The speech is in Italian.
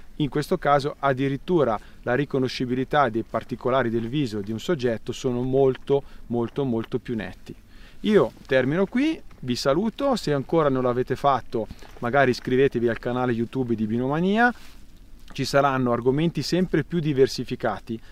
in questo caso addirittura la riconoscibilità dei particolari del viso di un soggetto sono molto molto molto più netti. Io termino qui, vi saluto, se ancora non l'avete fatto magari iscrivetevi al canale YouTube di Binomania, ci saranno argomenti sempre più diversificati.